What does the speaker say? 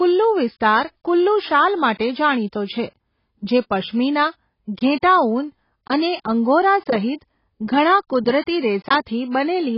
કુલ્લુ વિસ્તાર કુલ્લુ શાલ માટે જાણીતો છે, જે પશ્મિના, ઘેટાં ઊન અને અંગોરા સહિત ઘણા કુદરતી રેસાથી બનેલી